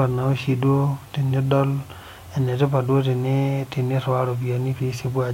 duo oshi tenidol enetipat duo oshi pee eriwa eropiani nisipu Ajo